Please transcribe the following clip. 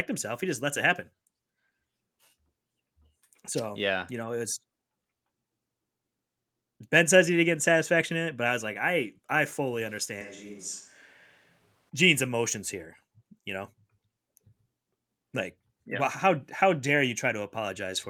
himself. He just lets it happen. So yeah, you know it's. Ben says he didn't get satisfaction in it, but I was like, I I fully understand Jean's Jean's emotions here. You know, like yeah. well, how how dare you try to apologize for